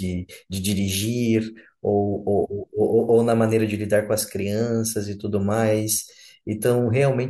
de, de dirigir ou, ou, ou, ou ou na maneira de lidar com as crianças e tudo mais. Então, realmente